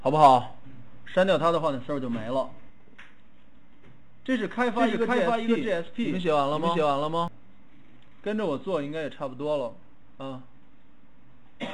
好不好？删掉它的话呢，server 就没了。这是开发一个 g s p 你们写完了吗？跟着我做，应该也差不多了，啊。